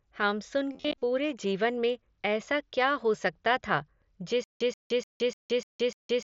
Hamsun के पूरे जीवन में, ऐसा क्या हो सकता था, जिससे का